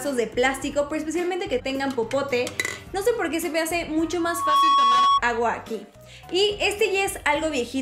de plástico, pero especialmente que tengan popote no sé por qué se me hace mucho más fácil tomar agua aquí. Y este ya es algo viejito,